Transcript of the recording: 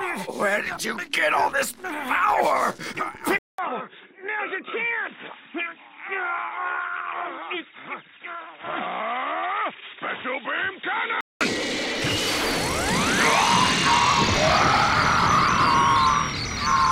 where did you get all this power? Piccolo, now's your chance! Uh, special beam cannon!